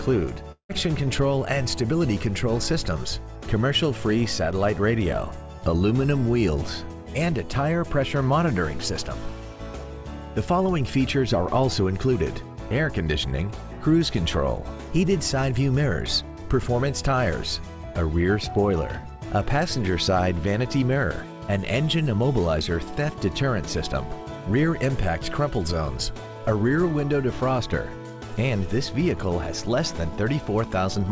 include traction control and stability control systems, commercial-free satellite radio, aluminum wheels, and a tire pressure monitoring system. The following features are also included air conditioning, cruise control, heated side view mirrors, performance tires, a rear spoiler, a passenger side vanity mirror, an engine immobilizer theft deterrent system, rear impact crumple zones, a rear window defroster, and this vehicle has less than 34,000